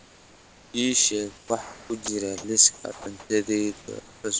ii sheeg waxa ku jira liiska cuntadayda